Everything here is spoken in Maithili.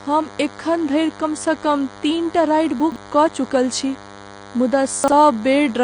हम एखन धरि कमसँ कम तीनटा राइड बुक कऽ चुकल छी, मुदा सब बेर